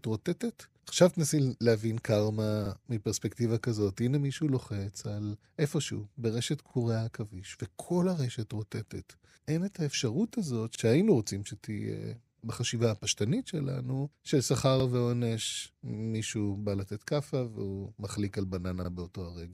רוטטת, עכשיו תנסי להבין קרמה מפרספקטיבה כזאת. הנה מישהו לוחץ על איפשהו, ברשת קורי העכביש, וכל הרשת רוטטת. אין את האפשרות הזאת שהיינו רוצים שתהיה בחשיבה הפשטנית שלנו, של שכר ועונש, מישהו בא לתת כאפה והוא מחליק על בננה באותו הרגע.